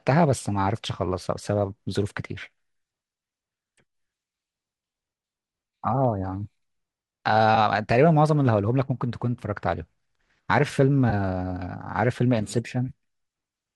بس ما عرفتش اخلصها بسبب ظروف كتير اه يعني آه تقريبا معظم اللي هقولهم لك ممكن تكون اتفرجت عليهم عارف فيلم آه عارف فيلم انسبشن